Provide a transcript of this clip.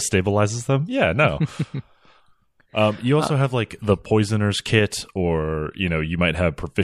stabilizes them? Yeah, no. Um, you also uh, have like the poisoner's kit, or you know, you might have